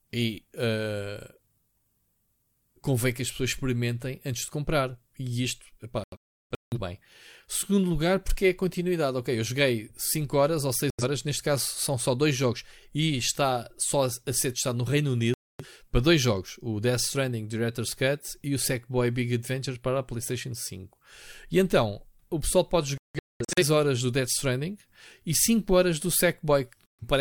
E uh, convém que as pessoas experimentem antes de comprar. E isto, parece-me muito bem. Segundo lugar, porque é a continuidade. Ok, eu joguei 5 horas ou 6 horas, neste caso são só dois jogos, e está só a ser testado no Reino Unido para dois jogos: o Death Stranding Director's Cut e o Sackboy Big Adventure para a PlayStation 5. E então, o pessoal pode jogar 6 horas do Death Stranding e 5 horas do Sackboy, que